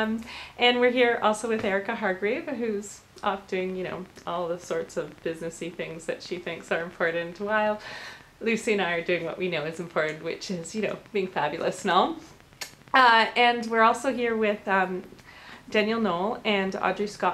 um, and we're here also with Erica Hargreave, who's off doing, you know, all the sorts of businessy things that she thinks are important, while Lucy and I are doing what we know is important, which is, you know, being fabulous and all. Uh, and we're also here with um, Daniel Noll and Audrey Scott